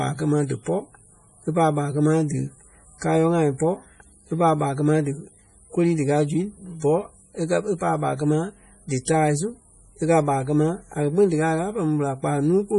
ɓaa kɛ ma dípɔ, e pai a ɓaa kɛ ma dí káyɔɔ-ŋai pɔ́, e pai a ɓaa kɛ ma dí kôlii dikaa zu bɔ e kɛ̀ e pai a ɓaa kɛ ma dí taai su, e kɛ́ a ɓaa kɛ ma a ni kpîŋ díkaa a Ɣâla pɛrɛ mu ɓela kpaa nuu kpului